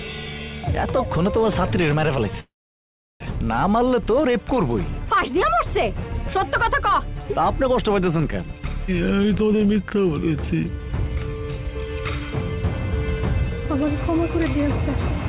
এতক্ষণে তোমার ছাত্রীর মেরে ফেলেছে না মারলে তো রেপ করবই ফাঁস দিয়া মরছে সত্য কথা ক আপনি কষ্ট পাইতেছেন কেন আমি তোমাদের মিথ্যা বলেছি আমাকে ক্ষমা করে দিয়েন স্যার